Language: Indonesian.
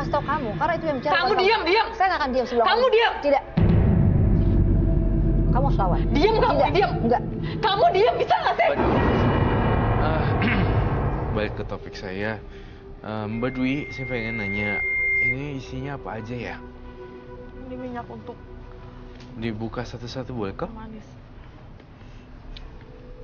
kasih tau kamu karena itu yang bicara kamu diam diam saya nggak akan diam sebelum kamu diam tidak kamu harus lawan diam kamu diam enggak kamu diam bisa nggak sih balik ke topik saya um, Mbak Dwi saya pengen nanya ini isinya apa aja ya ini minyak untuk dibuka satu-satu boleh kok pemanis